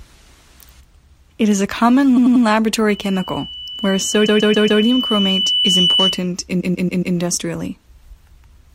It is a common laboratory chemical, whereas sodium chromate is important industrially.